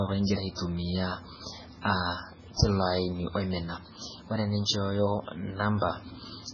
apa ingira aitumia a tilo aini oimina ore pinchooyo namba